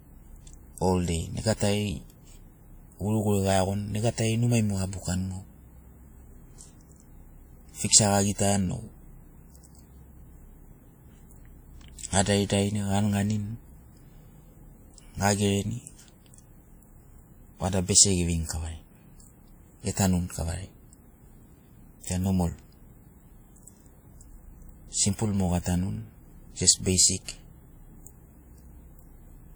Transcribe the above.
hol- dei negatari guriguri gaiagoni negatari numai mogo gabukani mogo fiksa gagitani o gadaridarini gaganiganini gagereni vada bese geveini kavari getanuni kavari vada nomol. Simpul mo gatanuni jest beisik. ii